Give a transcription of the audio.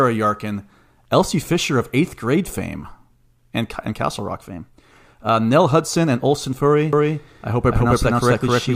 Yarkin, Elsie Fisher of eighth grade fame and, and Castle Rock fame, uh, Nell Hudson and Olwen Fouéré. I hope I pronounced that correctly. She